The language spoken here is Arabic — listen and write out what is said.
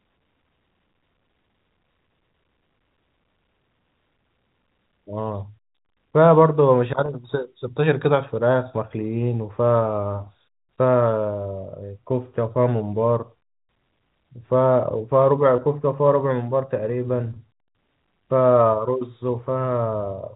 اه فيها برضه مش عارف س- 16 قطعة فراخ مخليين وفيها فيها كفتة وفيها ممبار وفيها وفيها ربع كفتة وفيها ربع ممبار تقريبا فيها رز وفيها